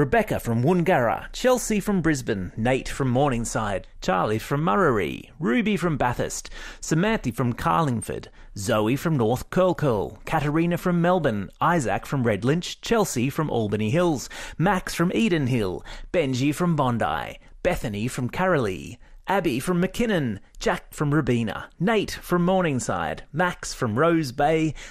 Rebecca from Woongarra, Chelsea from Brisbane, Nate from Morningside, Charlie from Murarrie, Ruby from Bathurst, Samantha from Carlingford, Zoe from North Curl Curl, Katerina from Melbourne, Isaac from Redlynch, Chelsea from Albany Hills, Max from Eden Hill, Benji from Bondi, Bethany from Carolee, Abby from McKinnon, Jack from Rubina, Nate from Morningside, Max from Rose Bay,